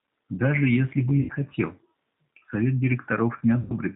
Даже если бы я хотел, совет директоров не одобрит